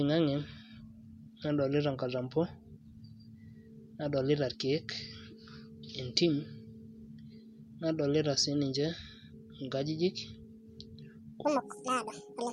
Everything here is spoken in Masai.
oloing'ang'e, nadolita inkatambo, nadolita irkeek tentim, nadolita sininche enkajijik kumok naado oleng'.